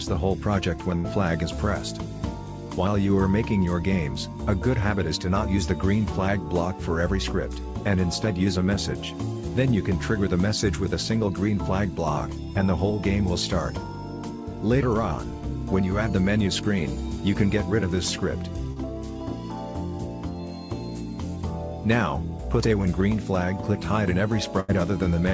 the whole project when the flag is pressed. While you are making your games, a good habit is to not use the green flag block for every script, and instead use a message. Then you can trigger the message with a single green flag block, and the whole game will start. Later on, when you add the menu screen, you can get rid of this script. Now, put a when green flag clicked hide in every sprite other than the menu